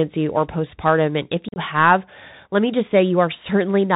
or postpartum. And if you have, let me just say you are certainly not